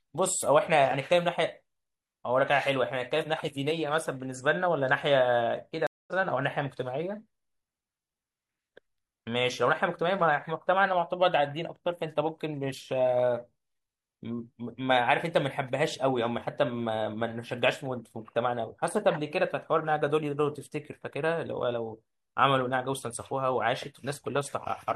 بص او احنا هنتكلم ناحيه اقول لك حاجه حلوه احنا هنتكلم ناحيه دينيه مثلا بالنسبه لنا ولا ناحيه كده مثلا او ناحيه مجتمعيه ماشي لو ناحيه مجتمعيه ما احنا مجتمعنا معتمد على الدين اكتر فانت ممكن مش م- ما عارف انت ما نحبهاش قوي او ما- حتى ما, ما نشجعش في مجت- في مجتمعنا قوي حصلت قبل كده بتاعت حوار النعجه دول لو تفتكر فاكرها اللي هو لو عملوا نعجه واستنسخوها وعاشت الناس كلها است- حرمت